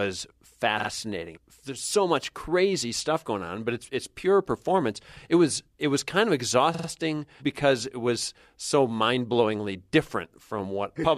was fascinating. There's so much crazy stuff going on, but it's it's pure performance. It was it was kind of exhausting because it was so mind-blowingly different from what public